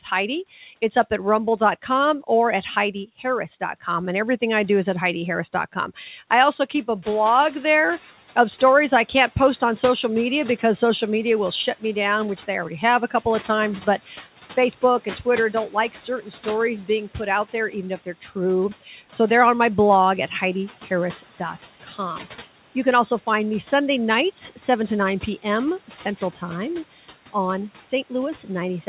Heidi. It's up at rumble.com or at HeidiHarris.com. And everything I do is at HeidiHarris.com. I also keep a blog there of stories I can't post on social media because social media will shut me down, which they already have a couple of times. But Facebook and Twitter don't like certain stories being put out there, even if they're true. So they're on my blog at HeidiHarris.com. You can also find me Sunday nights, 7 to 9 p.m. Central Time on St. Louis 97.1